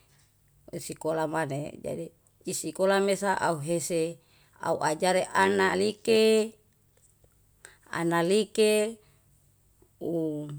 Isikola mane jaji iskola mesa auw hese, auw ajare ana like, ana like u